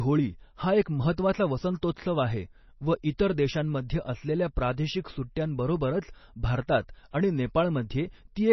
होळी हा एक महत्त्वाचा वसंतोत्सव आहे व इतर देशांमध्ये असलेल्या प्रादेशिक सुट्यांबरोबरच, भारतात आणि नेपाळमध्ये ती